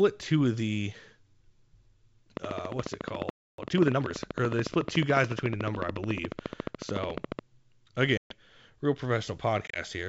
two of the uh, what's it called? Two of the numbers, or they split two guys between a number, I believe. So, again, real professional podcast here.